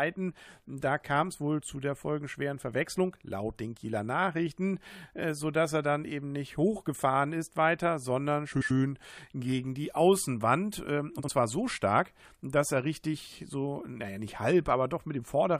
zweiten, da kam es wohl zu der folgenschweren Verwechslung, laut den Kieler Nachrichten, äh, sodass er dann eben nicht hochgefahren ist weiter, sondern schön gegen die Außenwand. Äh, und zwar so stark, dass er richtig so, naja, nicht halb, aber doch mit dem Vorderrad